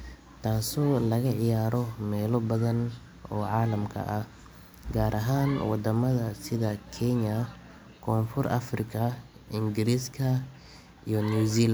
taasoo laga ciyaaro meelo badan oo caalamka ah, gaar ahaan wadamada sida Kenya, Koonfur Afrika, Ingiriiska iyo New